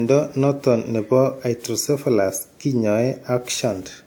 noton nebo hydrocephalus kinyae ak shunt